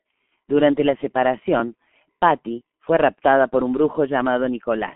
Durante la separación, Patty fue raptada por un brujo llamado Nicholas.